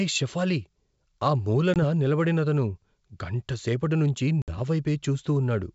షెఫాలీ, ఆ మూలన నిలబడినతను గంటసేపటి నుంచి నావైపే చూస్తూ ఉన్నాడు.